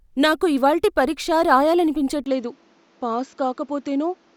నాకు ఇవాల్టి పరీక్ష రాయాలనిపించట్లేదు. పాస్ కాకపోతేనో?